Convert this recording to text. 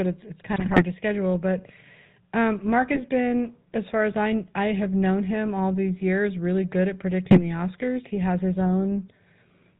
but it's, it's kind of hard to schedule. But um, Mark has been, as far as I, I have known him all these years, really good at predicting the Oscars. He has his own